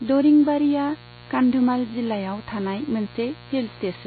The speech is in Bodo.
दरिंबाड़ीया कान्धमाल जिल्लायाव थानाय मोनसे हिल स्टेशन।